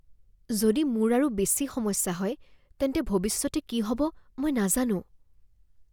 যদি মোৰ আৰু বেছি সমস্যা হয়, তেন্তে ভৱিষ্যতে কি হ'ব মই নাজানো